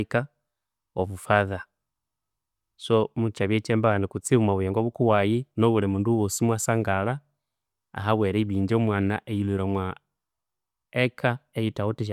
obu- father. So, mukyabya kyembaghene omwabuyingo bukuwayi, nobulimundu wosi mwasangala ahaberibya inje omwana eyilhwire omwa eka eyithawithe